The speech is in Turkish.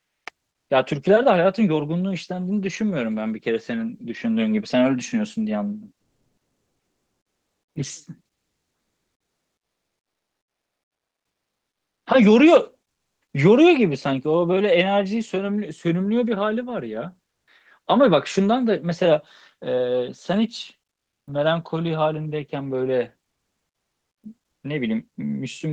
Ya türküler de hayatın yorgunluğu işlendiğini düşünmüyorum ben bir kere senin düşündüğün gibi. Sen öyle düşünüyorsun diye anladım. İs- Ha yoruyor. yoruyor gibi sanki. O böyle enerjiyi sönümlü, sönümlüyor bir hali var ya. Ama bak şundan da mesela e, sen hiç melankoli halindeyken böyle ne bileyim Müslüm